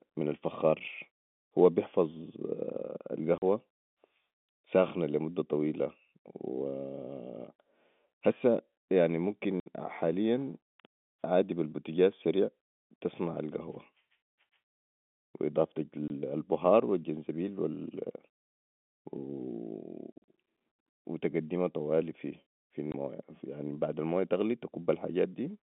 من الفخار هو بحفظ القهوة ساخنة لي مده طويلة وهسع يعني ممكن حالياً عادي بي البتجاز سريع تصنع القهوة واضافه البهاروالجنزبيل وتفدما طوالي في المويه بعد المويه تغلي تكب الحجات دي